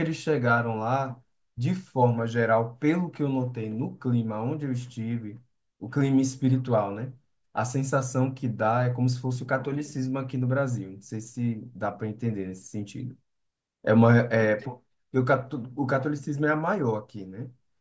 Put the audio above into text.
eles chegaram lá, de forma geral, pelo que eu notei no clima onde eu estive, o clima espiritual, né? A sensação que dá é como se fosse o catolicismo aqui no Brasil. Não sei se dá para entender nesse sentido. É uma, é, o cato- o catolicismo é a maior aqui, né?